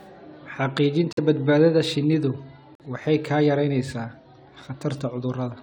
Xaqiijinta badbaadada shinnidu waxay yaraynaysaa khatarta cudurrada.